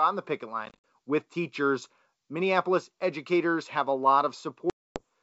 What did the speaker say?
on the picket line with teachers. Minneapolis educators have a lot of support.